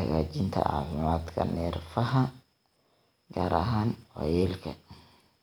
hagaajinta caafimaadka neerfaha, gaar ahaan waayeelka.